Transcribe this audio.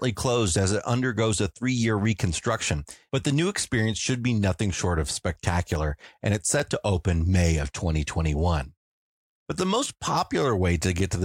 closed as it undergoes a three year reconstruction, but the new experience should be nothing short of spectacular, and it's set to open May of 2021. But the most popular way to get to the